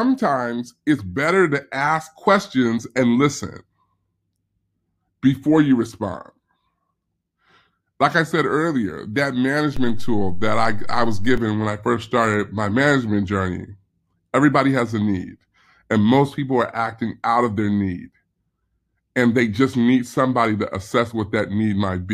sometimes it's better to ask questions and listen before you respond. Like I said earlier, that management tool that I, I was given when I first started my management journey, everybody has a need. And most people are acting out of their need. And they just need somebody to assess what that need might